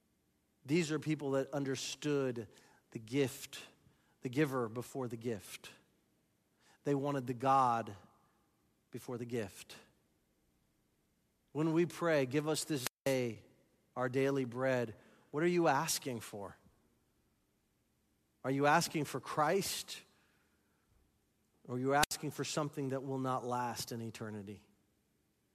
These are people that understood the gift, the giver before the gift. They wanted the God before the gift. When we pray, give us this day our daily bread, what are you asking for? Are you asking for Christ? Or are you asking for something that will not last in eternity?